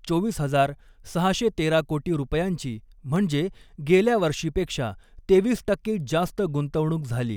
चोवीस हजार सहाशे तेरा कोटी रुपयांची म्हणजे गेल्या वर्षीपेक्षा तेवीस टक्के जास्त गुंतवणूक झाली.